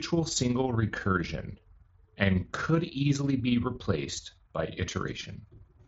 single recursion, and could easily be replaced by iteration.